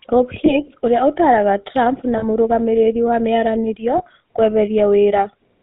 Hope Hicks ũrĩa ũtaraaga Trump na mũrũgamĩrĩri wa mĩaranĩrio kweeheria wĩra.